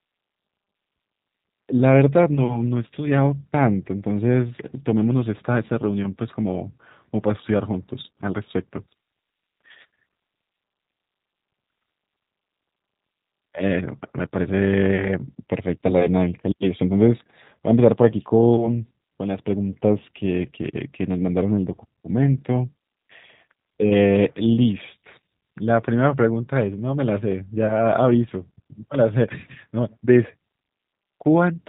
La verdad, no, no he estudiado tanto, entonces tomémonos esta, esta reunión pues como, como para estudiar juntos al respecto. Eh, me parece perfecta la dinámica. Listo, entonces voy a empezar por aquí con, con las preguntas que, que, que nos mandaron en el documento. Eh, listo. La primera pregunta es, no me la sé, ya aviso, no me la sé. No, des- ¿cuántos